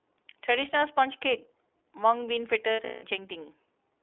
traditional sponge cake Mung Bean Fritters and cheng tng